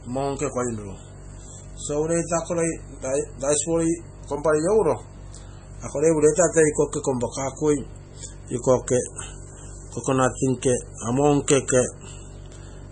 ure toi iko rice ball kompakei moo